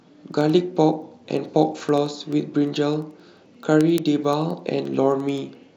Garlic Pork and Pork Floss with Brinjal Kari Debal and Lor Mee